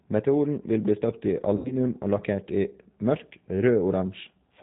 Meteoren vil bli støpt i aluminium og lakkert i mørk rød-oransje